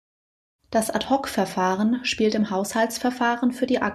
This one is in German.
Das Ad hoc-Verfahren spielt im Haushaltsverfahren für die